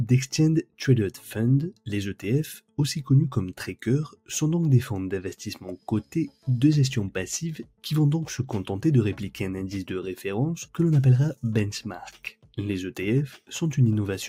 d'Extended Traded Fund. Les ETF, aussi connus comme trackers, sont donc des fonds d'investissement cotés de gestion passive qui vont donc se contenter de répliquer un indice de référence que l'on appellera benchmark. Les ETF sont une innovation